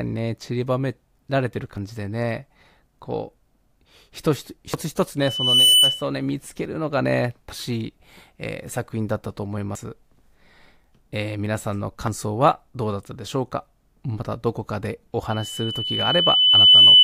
にね、散りばめられてる感じでね、こう、一つ一つ一つね、そのね、優しさをね、見つけるのがね、しい、えー、作品だったと思います。えー、皆さんの感想はどうだったでしょうかまたどこかでお話しする時があれば、あなたの